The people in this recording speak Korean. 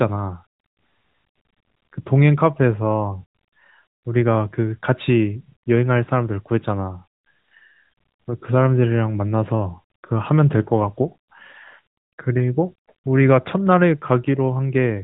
구했잖아. 그 동행 카페에서 우리가 그 같이 여행할 사람들 구했잖아. 그 사람들이랑 만나서 그 하면 될 것 같고, 그리고 우리가 첫날에 가기로 한 게